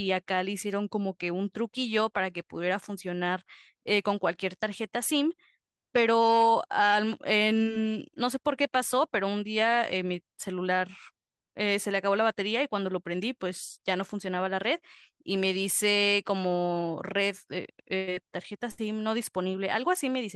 y acá le hicieron como que un truquillo para que pudiera funcionar eh, con cualquier tarjeta SIM pero al- en- no sé por qué pasó, pero un día eh, mi celular eh, se le acabó la batería y cuando lo prendí, pues ya no funcionaba la red y me dice como red, eh, eh, tarjeta SIM no disponible, algo así me dice,